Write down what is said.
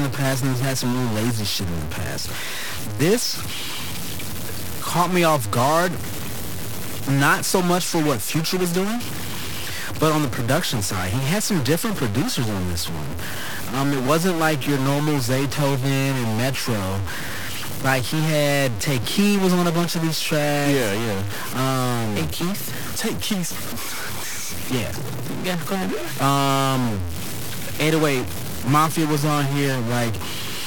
the past and he's had some really lazy shit in the past. This caught me off guard, not so much for what Future was doing, but on the production side. He had some different producers on this one. Um, it wasn't like your normal Zaytoven and Metro. Like he had Tay Keith was on a bunch of these tracks. Yeah, yeah. Um, Hey Keith. Keith. yeah. Yeah, go ahead. Um, 808 Mafia was on here. Like,